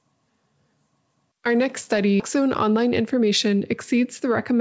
Our next study, naloxone online information exceeds the recommended